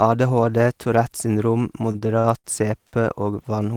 ADHD, tourette syndrom, moderat CP og vannhode.